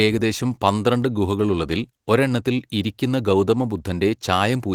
ഏകദേശം പന്ത്രണ്ട് ഗുഹകളുള്ളതിൽ ഒരെണ്ണത്തിൽ ഇരിക്കുന്ന ഗൗതമ ബുദ്ധന്റെ ചായം